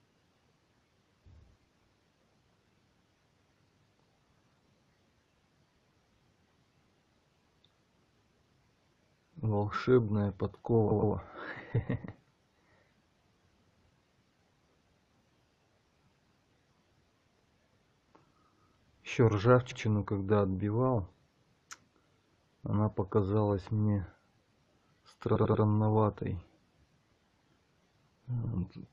волшебная подкова еще ржавчину когда отбивал она показалась мне странноватой вот,